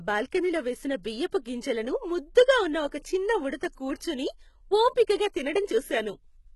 బాల్కనీలో వేసిన బియ్యపు గింజలను ముద్దుగా ఉన్న ఒక చిన్న ఉడుత కూర్చుని, ఓపికగా తినడం చూశాను.